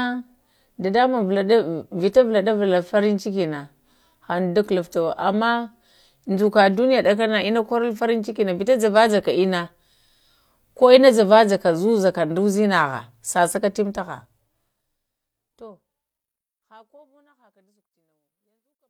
dədəmuŋm valəɗa vita valəɗə vulə farin aki nə, ha uŋdo da kələftəwo əmmə dzukə duniyə nə ɗəkəna ənnə koro farin cikə na vita jəvəjəkə ənnə ko nə jəvə- jəkə ko nə jəvjəkə zuzəkə də uzinhəhə sasa kə təmiə taghaŋ tuh hə koɓo nə həkə də suk tənuwə yəŋzu